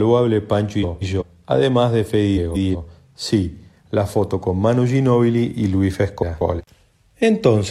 invaluable Pancho y yo, además de Fede y Diego. Sí, la foto con Manu Ginobili y Luis Fescola. Entonces,